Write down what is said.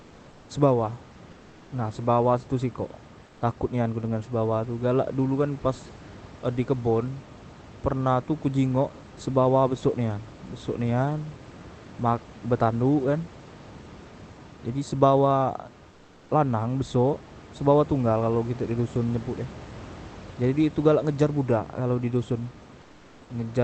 subawa nah subawa tu sikok takot nia ku dengan subawa tu galak dulu kan pas di kebon pernah tu ku jinggok subawa besok nia besok nian mak betandok kan jadi subawa lanang besok subawa tunggal kalok kite di doson nyebot ejadi itu galak ngejar budak kalo di doson ngejar